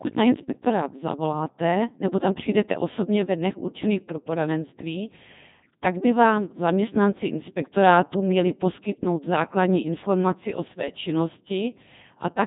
pokud na inspektorát zavoláte nebo tam přijdete osobně ve dnech určených pro poradenství, tak by vám zaměstnanci inspektorátu měli poskytnout základní informaci o své činnosti a